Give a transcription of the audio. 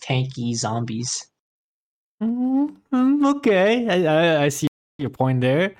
tanky zombies. Mm-hmm. okay, I, I, I, see your point there.